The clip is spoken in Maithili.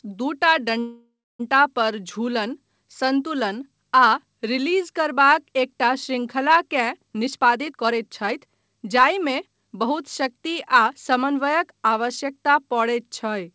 दूटा डण्टा पर झूलन, सन्तुलन आ रिलीज करबाक एकटा शृंखलाकेँ निष्पादित करैत छथि जाहिमे बहुत शक्ति आ समन्वयक आवश्यकता पड़ैत छै।